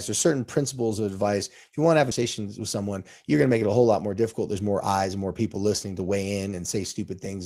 There's certain principles of advice. If you want to have a conversation with someone, you're going to make it a whole lot more difficult. There's more eyes, more people listening to weigh in and say stupid things